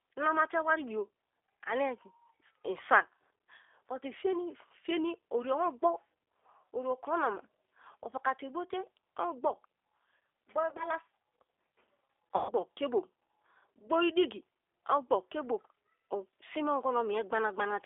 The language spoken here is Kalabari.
namate waribio ane in soi but feni ori ongbo ori okorinama opaka te bo te ongbo gborubala so ongbo ke boi gboru diki ongbo ke bo sin me ongono mie gbana-gbana